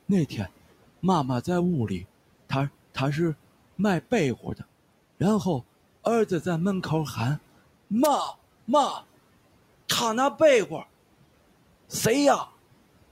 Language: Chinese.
那天，妈妈在屋里，她她是卖被窝的，然后儿子在门口喊，妈妈，他那被窝，谁呀，